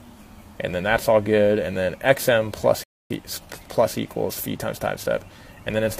and then that's all good, and then xm plus, e plus equals phi times time step. And then instead